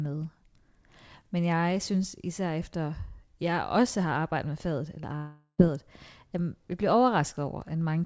dernede. Men jeg synes især efter, jeg også har arbejdet med fadet, eller fadet, at vi bliver overrasket over, at mange